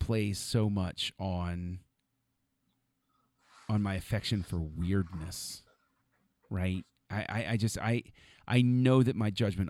plays so much on on my affection for weirdness, right? I, I, I just I I know that my judgment